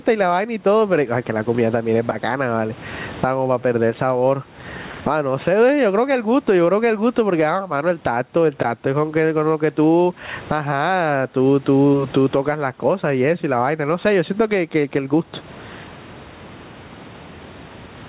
y la vaina y todo, pero ay, que la comida también es bacana, ¿vale? Está como para perder sabor. Ah, no sé, ve, yo creo que el gusto, yo creo que el gusto, porque, ah, mano, el tacto, el tacto es con, que, con lo que tú, ajá, tú, tú, tú tocas las cosas y eso y la vaina, no sé, yo siento que, que, que el gusto.